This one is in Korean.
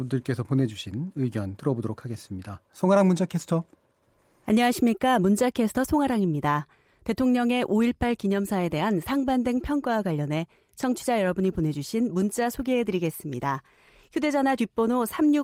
여러분들께서 보내주신 의견 들어보도록 하겠습니다. 송아랑 문자캐스터. 안녕하십니까. 문자캐스터 송아랑입니다. 대통령의 5.18 기념사에 대한 상반된 평가와 관련해 청취자 여러분이 보내주신 문자 소개해드리겠습니다. 휴대전화 뒷번호